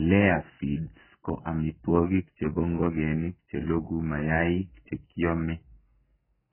Layer feeds ko amitwogik chebo ngokenik che logu mayaik chekiome